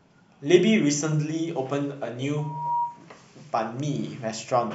Libbie recently opened a new Banh Mi restaurant